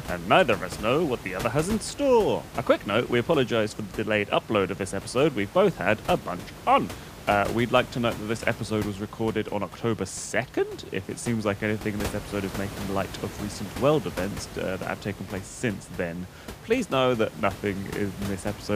and neither of us know what the other has in store. A quick note we apologise for the delayed upload of this episode. We've both had a bunch on. Uh, we'd like to note that this episode was recorded on October 2nd. If it seems like anything in this episode is making light of recent world events uh, that have taken place since then, please know that nothing in this episode